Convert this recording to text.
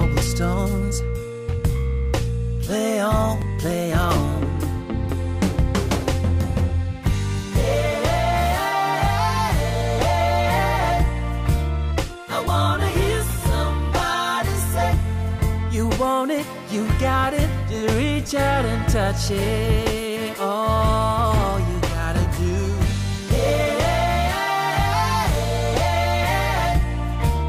cobblestones. Play on, play on. Yeah, I wanna. want it, you got it. Just reach out and touch it. All you gotta do. Yeah, yeah,